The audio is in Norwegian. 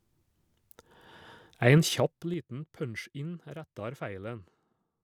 Ein kjapp liten punch-in rettar feilen.